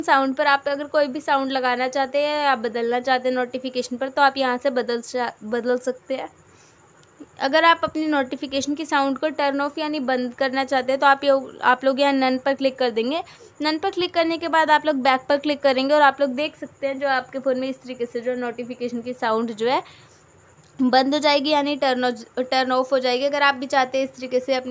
sound पर आप अगर कोई भी साउंड लगाना चाहते हैं या बदलना चाहते हैं नोटिफिकेशन पर तो आप यहाँ से बदल बदल सकते हैं अगर आप अपनी नोटिफिकेशन की साउंड को टर्न ऑफ यानी बंद करना चाहते हैं तो आप यो, आप लोग यहाँ नन पर क्लिक कर देंगे नन पर क्लिक करने के बाद आप लोग बैक पर क्लिक करेंगे और आप लोग देख सकते हैं जो आपके फ़ोन में इस तरीके से जो नोटिफिकेशन की साउंड जो है बंद हो जाएगी यानी टर्न टर्न ऑफ हो जाएगी अगर आप भी चाहते हैं इस तरीके से अपनी